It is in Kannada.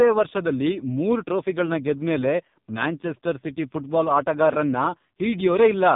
ವರ್ಷದಲ್ಲಿ ಮೂರ್ ಟ್ರೋಫಿಗಳ್ನ ಗೆದ್ಮೇಲೆ ಮ್ಯಾಂಚೆಸ್ಟರ್ ಸಿಟಿ ಫುಟ್ಬಾಲ್ ಆಟಗಾರ್ರನ್ನ ಹಿಡ್ಯೋರೇ ಇಲ್ಲ!